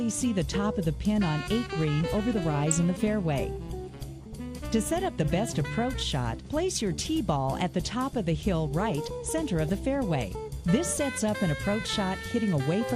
see the top of the pin on 8 green over the rise in the fairway. To set up the best approach shot, place your tee ball at the top of the hill right, center of the fairway. This sets up an approach shot hitting away from